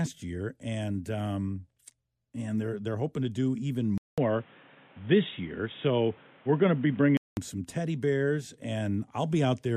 year, and um, and they're they're hoping to do even more this year. So we're going to be bringing them some teddy bears, and I'll be out